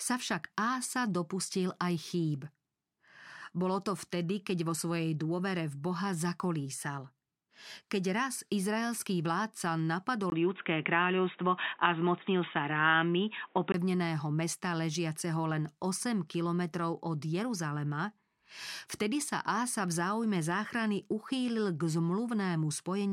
sa však Ása dopustil aj chýb. Bolo to vtedy, keď vo svojej dôvere v Boha zakolísal – keď raz izraelský vládca napadol judské kráľovstvo a zmocnil sa rámy opevneného mesta ležiaceho len 8 kilometrov od Jeruzalema, Vtedy sa Ása v záujme záchrany uchýlil k zmluvnému